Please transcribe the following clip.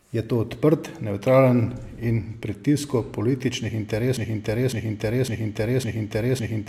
Je to odprt, nevtralen in pritisku političnih interesov